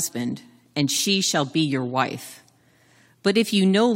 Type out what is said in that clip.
husband, and she shall be your wife. But if you no